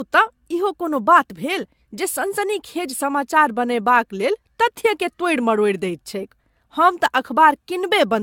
तँ इहो कोनो बात भेल जे सनसनीखेज समाचार बनयबाक लेल तथ्यकेँ तोड़ि मरोड़ि दैत छैक, हमतँ अखबार कीनबे